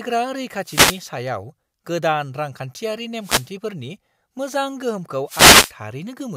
रैखाथिनि सायाव गोदान रांखान्थियारि नेमखान्थिफोरनि मोजां गोहोमखौ आं थारैनो